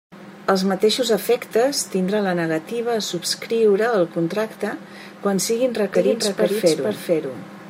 Els mateixos efectes tindrà la negativa a subscriure el contracte quan siguin requerits per fer-ho.